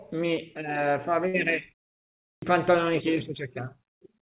mi eh, fa avere i pantaloni che io sto cercando.